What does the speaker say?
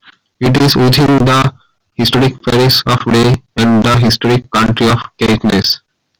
It is within the historic Parish of Reay and the historic county of Caithness.